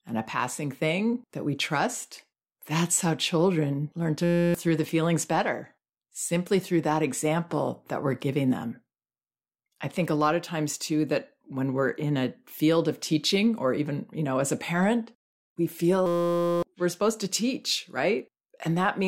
and a passing thing that we trust. That's how children learn to through the feelings better, simply through that example that we're giving them. I think a lot of times, too, that when we're in a field of teaching or even, you know, as a parent, we feel we're supposed to teach, right? And that